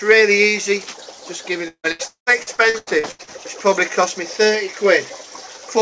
really easy. Just give it a go. And it's not expensive. It's probably cost me 30 quid. 40